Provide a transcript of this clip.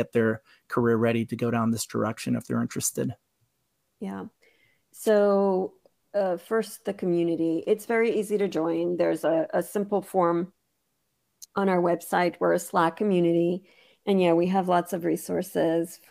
get their career ready to go down this direction if they're interested? Yeah. So uh, first, the community. It's very easy to join. There's a, a simple form on our website. We're a Slack community. And yeah, we have lots of resources